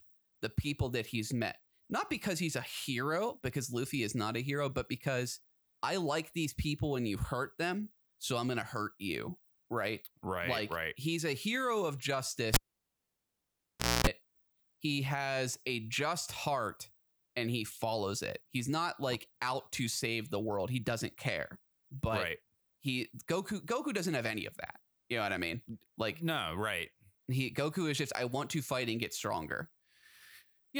the people that he's met. Not because he's a hero, because Luffy is not a hero, but because I like these people and you hurt them, so I'm going to hurt you. Right. Right. Like, right. He's a hero of justice that he has a just heart and he follows it. He's not like out to save the world. He doesn't care. But right. he Goku Goku doesn't have any of that. You know what I mean? Like no, right. He Goku is just I want to fight and get stronger.